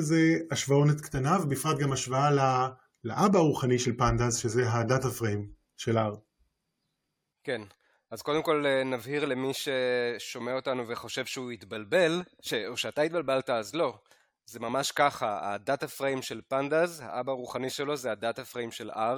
איזה השוואונת קטנה, ובפרט גם השוואה לאבא הרוחני של פנדס, שזה הדאטה פריים של הארט? כן. אז קודם כל אה, נבהיר למי ששומע אותנו וחושב שהוא התבלבל, ש... או שאתה התבלבלת אז לא. זה ממש ככה, הדאטה פריים של פנדז, האבא הרוחני שלו זה הדאטה פריים של R,